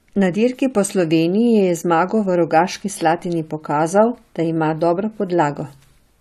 Na dirki Po Sloveniji je z zmago v Rogaški Slatini pokazal, da ima dobro podlago.